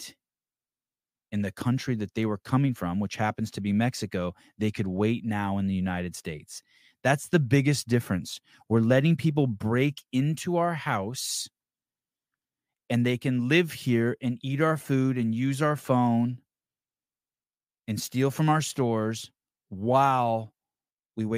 in the country that they were coming from which happens to be Mexico they could wait now in the United States that's the biggest difference we're letting people break into our house and they can live here and eat our food and use our phone and steal from our stores while we wait